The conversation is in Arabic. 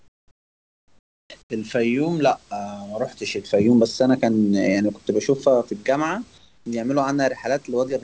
الفيوم لا آه، ما رحتش الفيوم بس انا كان يعني كنت بشوفها في الجامعه بيعملوا عنها رحلات لوادي